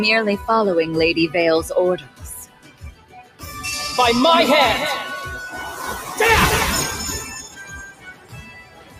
merely following Lady Veyle's orders. By my hand!